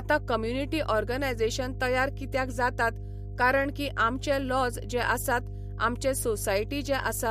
आतां community organisation तयार कित्याक जातात कारण की आमचे लॉज जे आसात आमचे सोसायटी जे आसा